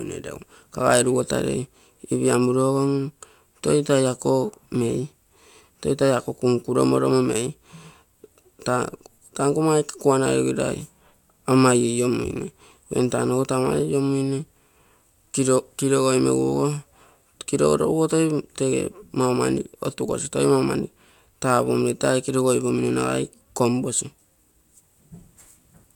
legu. kagai rugo tarei ipiamuro go toi tai ako mei, toi tai ako kunkuromoromo mei. taa, taa nkomma aike kuanainogirai ama ioiomuine. entano ogo taa ama ioiomuine kiro goi meguogo, kiro goroguogo toi tege mau mani otukosi toi mau mani tapuomino taa aike logoipomino nagai komposi